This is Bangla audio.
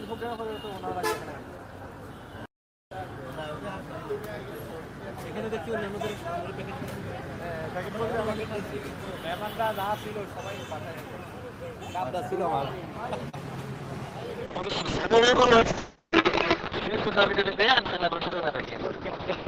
প্রোগ্রাম করে তো ওনার এখানে দেখি অন্যান্যদের হ্যাঁ, মেহমানরা যা ছিল সবাই আমি ওনার বললেন মৃত্যু দাবি টাবি দেন তাহলে আমার একটু জানা রাখেন